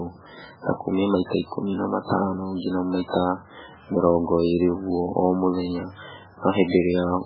ta kumia maita ikũmi na matano nginya maita mĩrongo ĩrĩ ũguo o mũthenya. No hĩndĩ ĩrĩa